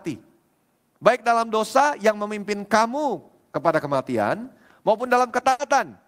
Baik dalam dosa yang memimpin kamu kepada kematian, maupun dalam ketaatan